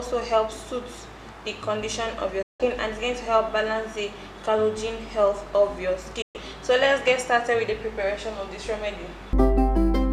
also help soothe the condition of your and it's going to help balance the collagen health of your skin so let's get started with the preparation of this remedy